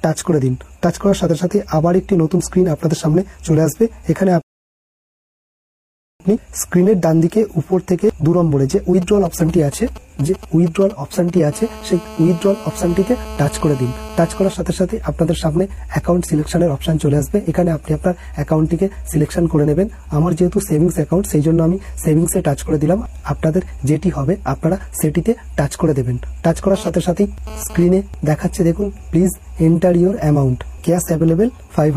touch করে দিন touch করার সাথে সাথে আবার একটি নতুন স্ক্রিন আপনাদের সামনে চলে আসবে এখানে আপনি স্ক্রিনের ডান দিকে উপর থেকে দু নম্বরে যে উইথড্রল অপশানটি আছে যে উইথড্রল অপশানটি আছে সেই উইথড্রল অপশানটিতে টাচ করে দিন টাচ করার সাথে সাথে আপনাদের সামনে অ্যাকাউন্ট সিলেকশানের অপশান চলে আসবে এখানে আপনি আপনার অ্যাকাউন্টটিকে সিলেকশন করে নেবেন আমার যেহেতু সেভিংস অ্যাকাউন্ট সেই জন্য আমি সেভিংসে টাচ করে দিলাম আপনাদের যেটি হবে আপনারা সেটিতে টাচ করে দেবেন টাচ করার সাথে সাথেই স্ক্রিনে দেখাচ্ছে দেখুন please enter your amount cash available five